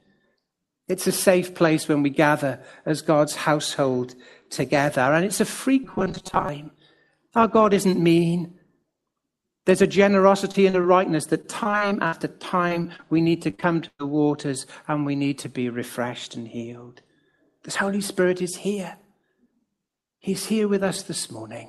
It's a safe place when we gather as God's household together. And it's a frequent time. Our God isn't mean. There's a generosity and a rightness that time after time we need to come to the waters and we need to be refreshed and healed. The Holy Spirit is here. He's here with us this morning.